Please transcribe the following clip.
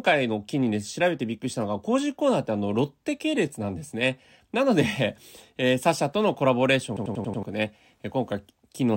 回の機にね、調べてびっくりしたのが、工事コーナーってあの、ロッテ系列なんですね。なので、えー、サシャとのコラボレーションくね、今回機能